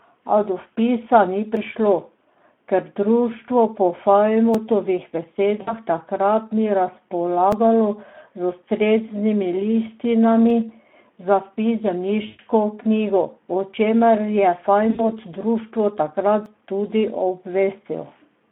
A do vpisa ni prišlo, ker društvo po Fajmutovih besedah takrat ni razpolagalo z ustreznimi listinami za vpis v zemljiško knjigo, o čemer je Fajmut društvo takrat tudi obvestil.